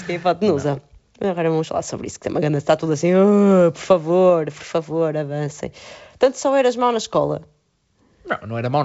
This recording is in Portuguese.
o que é hipotenusa? Não. Agora vamos falar sobre isso, que tem uma grande está tudo assim, oh, por favor, por favor, avancem. Tanto só eras mau na escola. Não, não era mau